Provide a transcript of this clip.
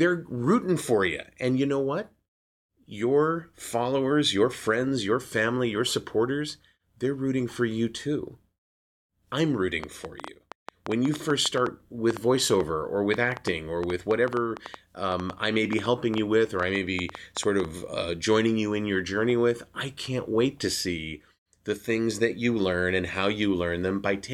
they're rooting for you and you know what your followers your friends your family your supporters they're rooting for you too i'm rooting for you when you first start with voiceover or with acting or with whatever um, I may be helping you with or I may be sort of uh, joining you in your journey with, I can't wait to see the things that you learn and how you learn them by